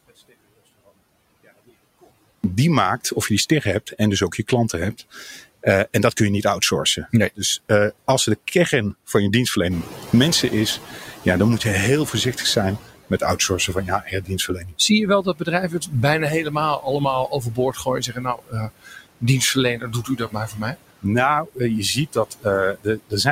die maakt of je die sterren hebt en dus ook je klanten hebt. Eh, en dat kun je niet outsourcen. Nee. Dus als ze de kern van je dienstverlening mensen is, ja, dan moet je heel voorzichtig zijn met outsourcen van ja, dienstverlening Zie je wel dat bedrijven het bijna helemaal allemaal overboord gooien? Zeggen nou, eh, dienstverlener, doet u dat maar voor mij? Nou, eh, je ziet dat eh, er zijn